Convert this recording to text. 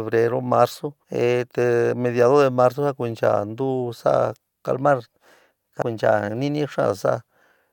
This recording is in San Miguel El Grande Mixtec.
febrero marzu te mediado de marzu ja kunchaá ntuú sa'a calmar ja kunchaá nɨnɨ xaán sa'a